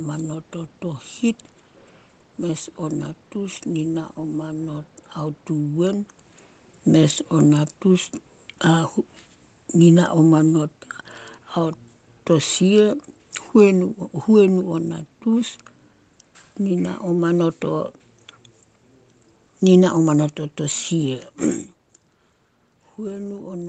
manot ao tohit, mes o natus nina o manot ao tuwen, mes o natus nina o manot ao tosia, huenu- huenu o natus nina o nina o manot o tosia, huenu o